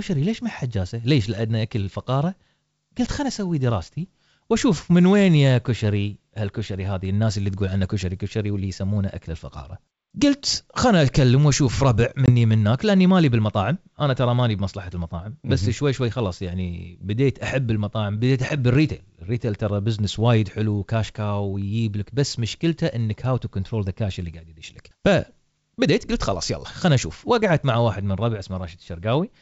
الكشري ليش ما حد جاسه ليش لانه اكل الفقاره قلت خلنا اسوي دراستي واشوف من وين يا كشري هالكشري هذه الناس اللي تقول عنه كشري كشري واللي يسمونه اكل الفقاره قلت خلنا اكلم واشوف ربع مني منك لاني مالي بالمطاعم انا ترى مالي بمصلحه المطاعم بس مم. شوي شوي خلص يعني بديت احب المطاعم بديت احب الريتيل الريتيل ترى بزنس وايد حلو كاش كاو ويجيب لك بس مشكلته انك هاو تو كنترول ذا كاش اللي قاعد يدش لك فبديت قلت خلاص يلا خلنا اشوف وقعدت مع واحد من ربع اسمه راشد الشرقاوي